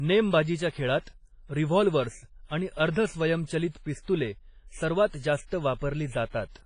नेमबाजीच्या खेळात, रिव्हॉल्व्हर्स आणि अर्ध स्वयंचलित पिस्तूले सर्वात जास्त वापरली जातात.